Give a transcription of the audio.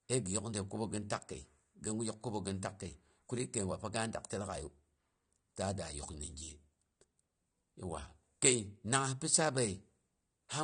əi gi yok de kobo gim takkai, gin yok kobo gin tak kəi, kuri kəigwa fa ge dakta lag'aiyu, ta da yok gyeki. Ni wan? Kəi nangngas pi sabaye ha